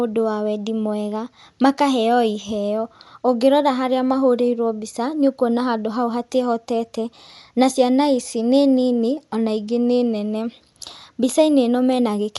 mũndũ wa wendi mwega. Makaheo iheeo. Ũngĩrora harĩa mahũrĩirwo mbica, nĩ ũkuona handũ hau hatiĩhotete. Na ciana ici, nĩ nini, ona ingĩ nĩ nene. Mbica-inĩ ĩno mena